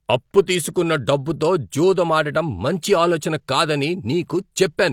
అప్పు తీసుకున్న డబ్బుతో జూదం ఆడటం మంచి ఆలోచన కాదని నీకు చెప్పాను.